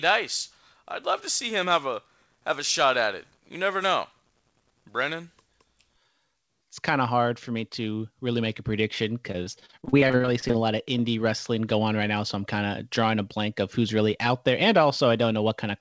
Dice. I'd love to see him have a have a shot at it. You never know. Brennan it's kind of hard for me to really make a prediction because we haven't really seen a lot of indie wrestling go on right now. So I'm kind of drawing a blank of who's really out there. And also, I don't know what kind of